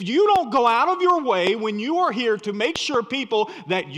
you don't go out of your way when you are here to make sure people that you